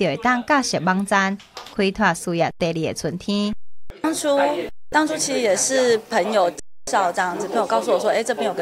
会当教设网站，开拓事业第二个春天。当初，当初其实也是朋友介绍这样子。朋友告诉我说：“哎，这边有个